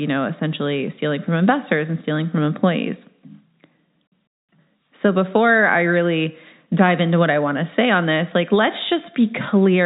you know, essentially stealing from investors and stealing from employees. So before I really dive into what I want to say on this, like, let's just be clear